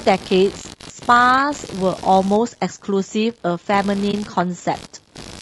decades spas were almost exclusive a feminine concept